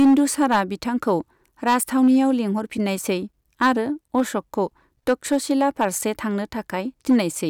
बिन्दुसारा बिथांखौ राजथावनिआव लिंहरफिन्नायसै आरो अश'कखौ तक्षशिला फारसे थांनो थाखाय थिन्नायसै।